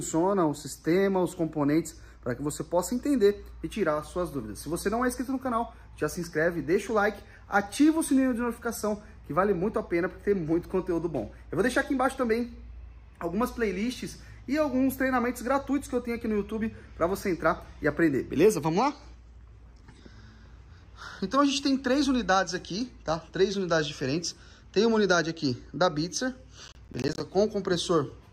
funciona o sistema, os componentes, para que você possa entender e tirar suas dúvidas. Se você não é inscrito no canal, já se inscreve, deixa o like, ativa o sininho de notificação, que vale muito a pena porque tem muito conteúdo bom. Eu vou deixar aqui embaixo também algumas playlists e alguns treinamentos gratuitos que eu tenho aqui no YouTube para você entrar e aprender, beleza? Vamos lá? Então a gente tem três unidades aqui, tá? Três unidades diferentes. Tem uma unidade aqui da Bitzer, beleza? Com o compressor